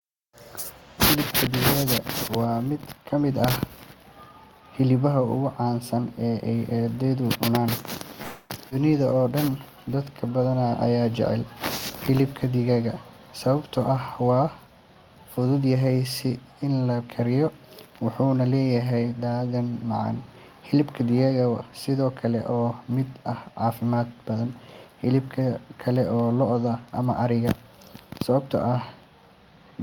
Hilibka digaaga waa mid ka mid ah hilbaha ugu caansan ee ay dadku cunaan dunida oo dhan. Dad badan ayaa jecel hilibka digaaga sababtoo ah waa fudud yahay in la kariyo, wuxuuna leeyahay dhadhan macaan. Hilibka digaagu sidoo kale waa mid ka caafimaad badan hilbaha kale sida lo’da ama ariga, sababtoo ah